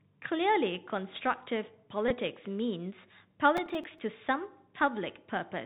clearly constructive politics means politics to some public purpose